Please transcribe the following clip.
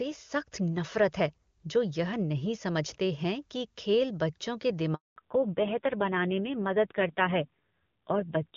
सख्त नफरत है जो यह नहीं समझते हैं कि खेल बच्चों के दिमाग को बेहतर बनाने में मदद करता है और बच्चों